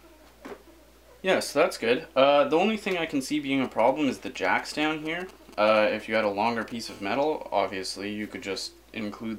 Yeah, so that's good. Uh, the only thing I can see being a problem is the jacks down here. Uh, if you had a longer piece of metal, obviously you could just include